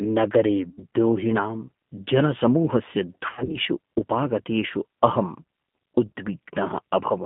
नगरे विद्रोहिणां जनसमूहस्य ध्वनिषु उपागतेषु अहम् उद्विग्नः अभवम्।